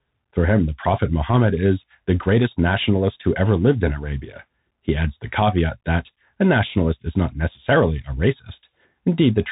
For him, the Prophet Muhammad is the greatest nationalist who ever lived in Arabia. He adds the caveat that a nationalist is not necessarily a racist. Indeed, the